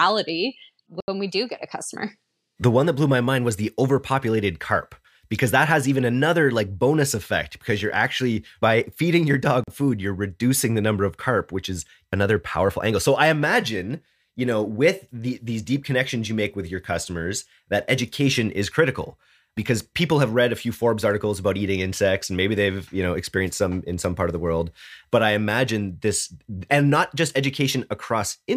virality when we do get a customer. The one that blew my mind was the overpopulated carp because that has even another like bonus effect because you're actually by feeding your dog food you're reducing the number of carp which is another powerful angle so i imagine you know, with the, these deep connections you make with your customers, that education is critical because people have read a few Forbes articles about eating insects and maybe they've, you know, experienced some in some part of the world. But I imagine this and not just education across